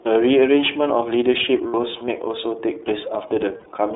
A rearrangement of leadership roles may also take place after the coming